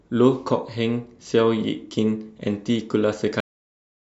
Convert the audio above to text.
Loh Kok Heng Seow Yit Kin and T Kulasekaram